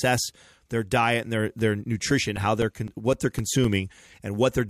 assess their diet and their their nutrition, how they're con- what they're consuming and what they're